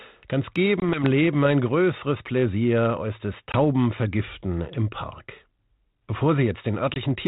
Kann's geben Leben ein größeres Pläsier als des Taubenvergiften im Park. Bevor Sie jetzt den örtlichen